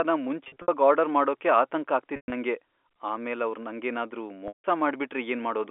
ಮುಂಚಿತ್ವಾಗ್ order ಮಾಡೋಕೆ ಆತಂಕ ಆಗ್ತಿದೆ ನಂಗೆ, ಆಮೇಲ್ ಅವ್ರ್ ನಂಗೇನಾದ್ರೂ ಮೋಸ ಮಾಡ್ಬಿಟ್ರೆ ಏನ್ ಮಾಡೋದು?